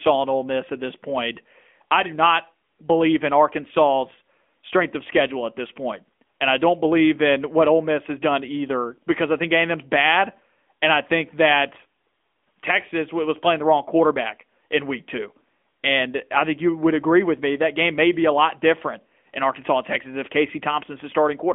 and Ole Miss at this point. I do not believe in Arkansas's strength of schedule at this point. And I don't believe in what Ole Miss has done either because I think A&M's bad. And I think that Texas was playing the wrong quarterback in week two. And I think you would agree with me that game may be a lot different in Arkansas and Texas if Casey Thompson's the starting